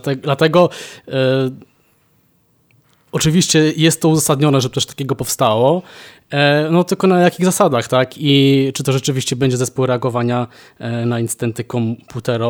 dlatego, e, oczywiście jest to uzasadnione, że coś takiego powstało, e, no tylko na jakich zasadach, tak? I czy to rzeczywiście będzie zespół reagowania na incydenty komputerowe,